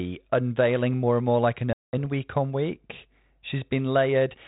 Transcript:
unveiling more and more like an onion week on week. She's been layered.